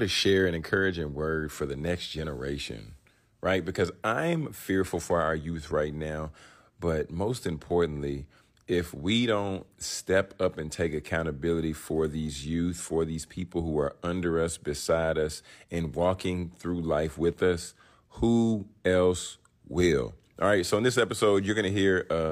to share an encouraging word for the next generation, right? Because I'm fearful for our youth right now, but most importantly, if we don't step up and take accountability for these youth, for these people who are under us, beside us, and walking through life with us, who else will? All right. So in this episode, you're gonna hear uh,